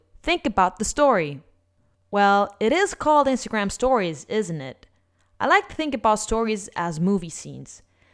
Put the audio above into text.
Think about the story. Well, it is called Instagram Stories, isn't it? I like to think about stories as movie scenes.